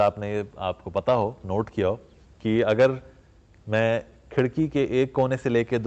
आपने ये आपको पता हो नोट किया हो कि अगर मैं खिड़की के एक कोने से लेके